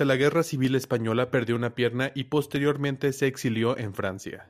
la Guerra Civil Española perdió una pierna y posteriormente se exilió en Francia.